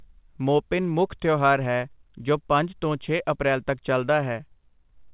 ਮੋਪਿਨ ਮੁੱਖ ਤਿਉਹਾਰ ਹੈ ਜੋ ਪੰਜ ਤੋਂ ਛੇ ਅਪ੍ਰੈਲ ਤੱਕ ਚੱਲਦਾ ਹੈ।